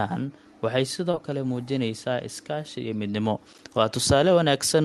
waxay sidoo kale muujinaysaa iskaashi iyo midnimo. Waa tusaale wanaagsan